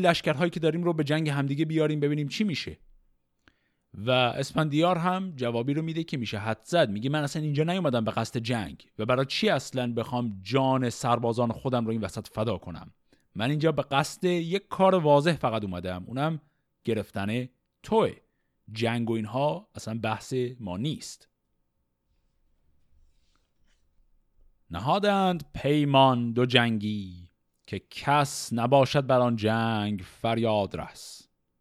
لشکرهایی که داریم رو به جنگ همدیگه بیاریم ببینیم چی میشه و اسپندیار هم جوابی رو میده که میشه حد زد میگه من اصلا اینجا نیومدم به قصد جنگ و برای چی اصلا بخوام جان سربازان خودم رو این وسط فدا کنم من اینجا به قصد یک کار واضح فقط اومدم اونم گرفتن توه جنگ و اینها اصلا بحث ما نیست نهادند پیمان دو جنگی که کس نباشد بر آن جنگ فریاد رس